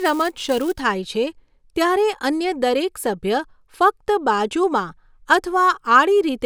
રમત શરૂ થાય છે, ત્યારે અન્ય દરેક સભ્ય ફક્ત બાજુમાં અથવા આડી રીતે